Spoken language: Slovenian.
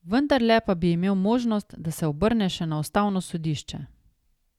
Vendarle pa bi imel možnost, da se obrne še na ustavno sodišče.